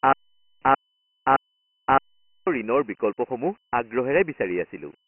ঋণৰ বিকল্পসমূহ আগ্ৰহেৰে বিচাৰি আছিলোঁ।